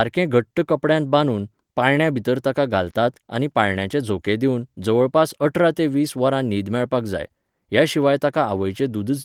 सारकें घट्ट कपड्यांत बांदून, पाळण्यांभितर ताका घालतात आनी पाळण्याचे झोके दिवन, जवळपास अठरा ते वीस वरां न्हीद मेळपाक जाय. ह्या शिवाय ताका आवयचे दूदच